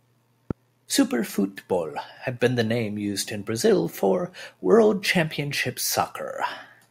"Super Futebol" had been the name used in Brazil for "World Championship Soccer".